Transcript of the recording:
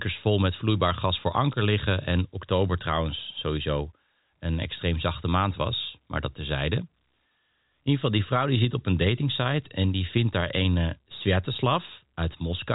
vol met vloeibaar gas voor anker liggen. En oktober trouwens sowieso een extreem zachte maand was, maar dat terzijde. In ieder geval, die vrouw die zit op een datingsite en die vindt daar een uh, uit Moskou.